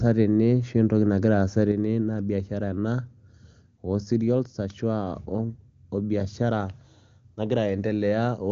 tene ashu entoki nagira aasa tene naa biashara ena oo cereals ashu aa oo biashara nagira aendelea oo